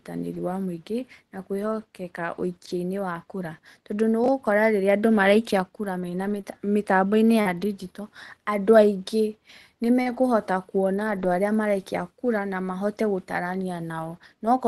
ũnyitanĩri wa mũingĩ na kwĩhokeke ũikia-inĩ wa kura. Tondũ nĩ ũgũkora rĩrĩa andũ maraikia kura mena mĩtambo-inĩ ya ndigito, andũ aingĩ nĩ mekũhota kuona andũ arĩa maraikia kura na mahote gũtarania nao. Na okorwo